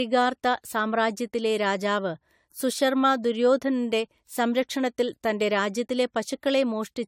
ത്രിഗാർത സാമ്രാജ്യത്തിലെ രാജാവ് സുശർമ്മ ദുര്യോധനൻ്റെ സംരക്ഷണത്തിൽ തൻ്റെ രാജ്യത്തിലെ പശുക്കളെ മോഷ്ടിച്ച്